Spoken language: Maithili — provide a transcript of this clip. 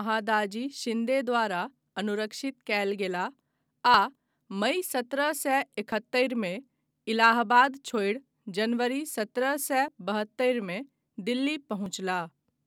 महादाजी शिन्दे द्वारा अनुरक्षित कयल गेलाह आ मई सत्रह सए एकहत्तरि मे इलाहाबाद छोड़ि जनवरी सत्रह सए बहत्तरि मे दिल्ली पहुँचलाह।